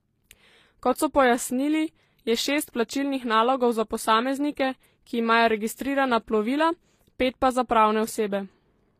Kot so pojasnili, je šest plačilnih nalogov za posameznike, ki imajo registrirana plovila, pet pa za pravne osebe.